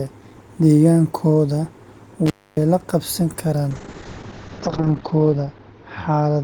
deegaankooda la qabsan karaan dhaqankooda xaaladaha